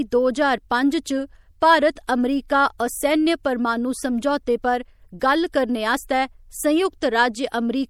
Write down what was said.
दो ज्हार पंज च भारत अमरीका असैन्य परमाणु समझौते पर गल्ल करने आस्तै संयुक्त राज्य अमेरिका